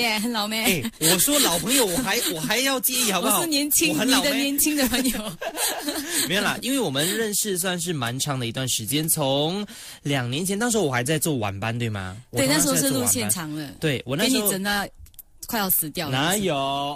也老没。我说老朋友，我还 我还要介意好不好？我是年轻你的年轻的朋友。没有啦，因为我们认识算是蛮长的一段时间，从两年前，那时候我还在做晚班，对吗？对，那时候是录现场了。对我那时候。快要死掉了？哪有